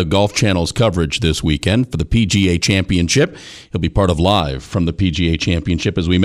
of Golf Channel's coverage this weekend for the PGA Championship. He'll be part of live from the PGA Championship. As we